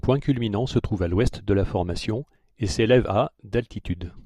point culminant se trouve à l'ouest de la formation et s'élève à d'altitude.